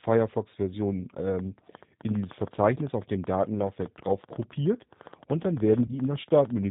Firefox-Version ähm, in dieses Verzeichnis auf dem Datenlaufwerk drauf kopiert und dann werden die in das Startmenü